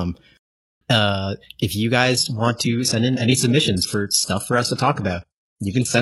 Uh, if you guys want to send in any submissions for stuff for us to talk about, you can send